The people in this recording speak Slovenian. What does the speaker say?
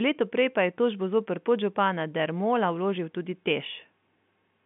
leto prej pa je tožbo zoper podžupana Dermola vložil tudi Teš.